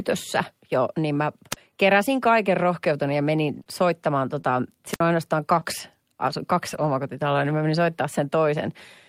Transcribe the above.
näytössä jo. Niin mä keräsin kaiken rohkeuteni ja menin soittamaan tota, siinä on ainoastaan kaksi, kaksi omakotitaloa, niin mä menin soittaa sen toisen –